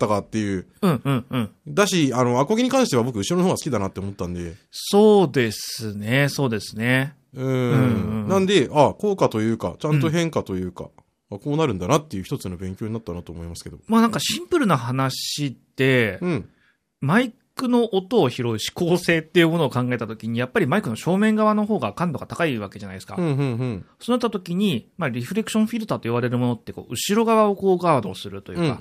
たかっていうはい、うんうんうん、だしあのアコギに関しては僕後ろの方が好きだなって思ったんでそうですねそうですねうん、うんうん、なんであ効果というかちゃんと変化というか、うんあこうなるんだなっていう一つの勉強になったなと思いますけどまあなんかシンプルな話で、うん、マイクの音を拾う指向性っていうものを考えた時にやっぱりマイクの正面側の方が感度が高いわけじゃないですか、うんうんうん、そうなった時に、まあ、リフレクションフィルターと言われるものってこう後ろ側をこうガードするというか、